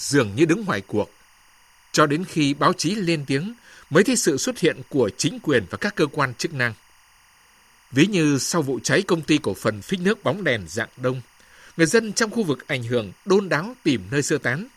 dường như đứng ngoài cuộc. Cho đến khi báo chí lên tiếng mới thấy sự xuất hiện của chính quyền và các cơ quan chức năng. Ví như sau vụ cháy công ty cổ phần phích nước bóng đèn dạng đông, Người dân trong khu vực ảnh hưởng đôn đáo tìm nơi sơ tán